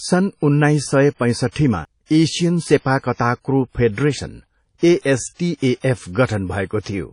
सन् उन्नाइस सय पैँसट्ठीमा एसियन सेपाकताक्रो फेडेरेसन, एएसटिएएफ, गठन भएको थियो।